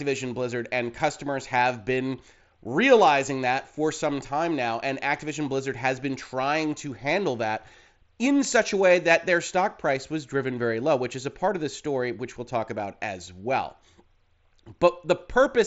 Activision Blizzard, and customers have been realizing that for some time now. And Activision Blizzard has been trying to handle that in such a way that their stock price was driven very low, which is a part of the story which we'll talk about as well. But the purpose